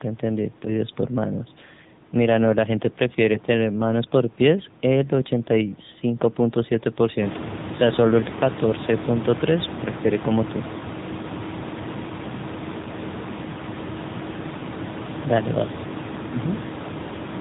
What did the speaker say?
te entendí, pies por manos. Mira, no, la gente prefiere tener manos por pies el 85.7%. O sea, solo el 14.3% prefiere como tú. Dale, vas. Ujú.